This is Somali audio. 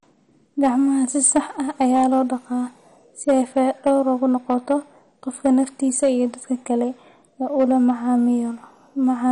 Gacmaha si sax ah ayaa loo dhaqaa si ay faya-dhowr ugu noqoto qofka naftiisa iyo dadka kale ee uu la